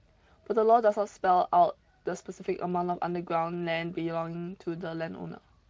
but the law does not spell out the specific amount of underground land belonging to the landowner